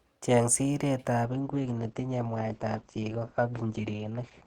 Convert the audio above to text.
Cheng' siretap ing'wek netinye mwaitap cheko ak njireniik.